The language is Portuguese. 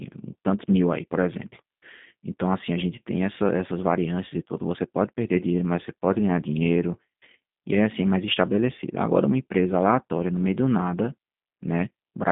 um tantos mil aí, por exemplo. Então, assim, a gente tem essa, essas variâncias e tudo. Você pode perder dinheiro, mas você pode ganhar dinheiro. E é assim, mais estabelecida. Agora, uma empresa aleatória, no meio do nada, né?